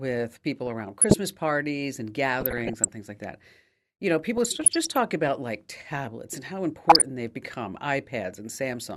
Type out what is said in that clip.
with people around Christmas parties and gatherings and things like that you know, people just talk about like tablets and how important they've become, iPads and Samsungs